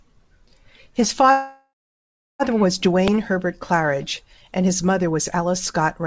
His father was Duane Herbert Clarridge, and his mother was Alice Scott